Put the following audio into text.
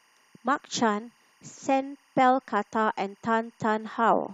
Mark Chan Sat Pal Khattar and Tan Tarn How